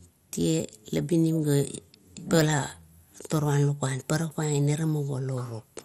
tia labinim ga palar to uruan lakuan, pala parakpang inap muvo laurup.